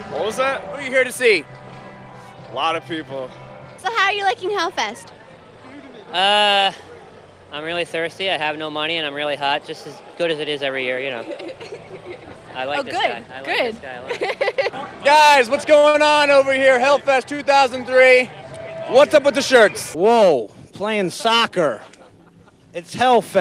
What was that? Who are you here to see? A lot of people. So, how are you liking Hellfest? Uh, I'm really thirsty. I have no money, and I'm really hot. Just as good as it is every year, you know. I like oh, this good. guy. I like good. This guy. Like Guys, what's going on over here? Hellfest 2003. What's up with the shirts? Whoa, playing soccer. It's Hellfest,